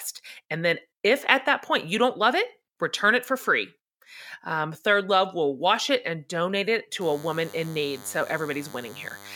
And then, if at that point you don't love it, return it for free. Um, Third Love will wash it and donate it to a woman in need. So everybody's winning here.